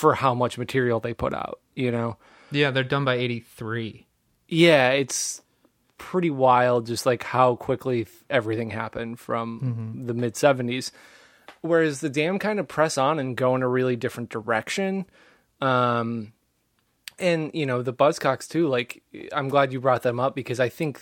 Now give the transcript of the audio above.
for how much material they put out. You know. Yeah, they're done by eighty three. Yeah, it's pretty wild, just like how quickly everything happened from mm-hmm. the mid seventies. Whereas the Damned kind of press on and go in a really different direction. Um, and you know the buzzcocks too like i'm glad you brought them up because i think